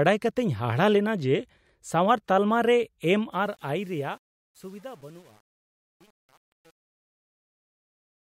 ᱵᱟᱰᱟᱭ ᱠᱟᱛᱮᱧ ᱦᱟᱦᱟᱲᱟᱜ ᱞᱮᱱᱟ ᱡᱮ, ᱥᱟᱣᱟᱨ ᱛᱟᱞᱢᱟ ᱨᱮ ᱮᱢ ᱟᱨ ᱟᱭ ᱨᱮᱭᱟᱜ ᱥᱩᱵᱤᱫᱷᱟ ᱵᱟᱹᱱᱩᱜᱼᱟ ᱾ ᱤᱧ ᱥᱟᱵ ᱞᱤᱫᱟᱹᱧ ᱱᱚᱝᱠᱟᱱ ᱢᱤᱫᱴᱟᱝ ᱡᱟᱭᱜᱟᱨᱮ